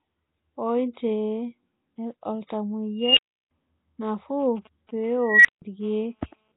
Onetee oltumwoyia nafuu pee ewok ilkeek.